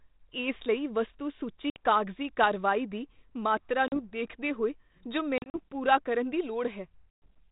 ਇਸ ਲਈ ਵਸਤੂ ਸੂਚੀ ਕਾਗਜ਼ੀ ਕਾਰਵਾਈ ਦੀ ਮਾਤਰਾ ਦੇਖਦੇ ਹੋਏ ਜੋ ਮੈਨੂੰ ਪੂਰਾ ਕਰਨ ਦੀ ਲੋੜ ਹੈ